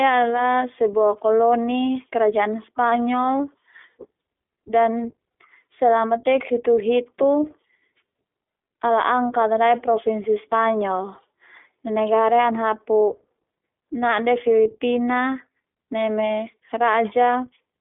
ndia ala sebuah koloni kerajaan Spanyol dan selama teuk hituhuluhitu ala angkat an da'di provinsi Spanyol negara ia ana hapu na'dek Filipina neme raja